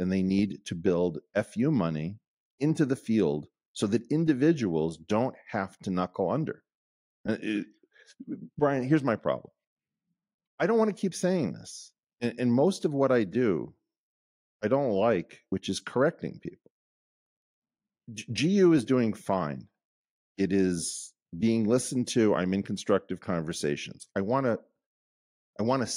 and they need to build FU money into the field so that individuals don't have to knuckle under. Uh, it, Brian, here's my problem. I don't want to keep saying this. And, and most of what I do, I don't like, which is correcting people. GU is doing fine. It is being listened to. I'm in constructive conversations. I want to I want to